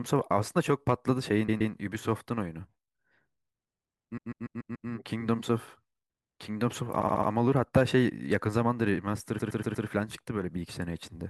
of aslında çok patladı şeyin Ubisoft'un oyunu. Hı, Kingdoms of Kingdoms of Amalur hatta şey yakın zamanda remaster falan çıktı böyle bir iki sene içinde.